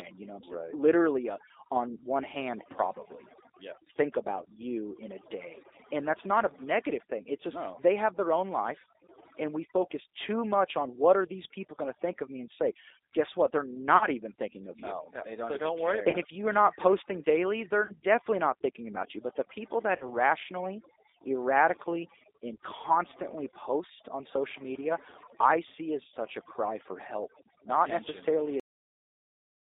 You know what I'm saying? Right. Literally, uh, on one hand, probably. Yeah. Think about you in a day, and that's not a negative thing. It's just no. they have their own life and we focus too much on what are these people going to think of me and say. Guess what? They're not even thinking of no, you. Yeah. They don't. So don't worry. And if you're not posting daily, they're definitely not thinking about you. But the people that irrationally, erratically, and constantly post on social media, I see as such a cry for help. Not attention. necessarily